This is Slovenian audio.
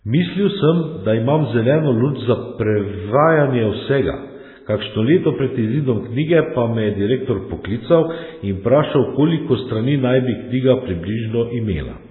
Mislil sem, da imam zeleno luč za prevajanje vsega, kakšno leto pred izidom knjige pa me je direktor poklical in vprašal, koliko strani naj bi knjiga približno imela.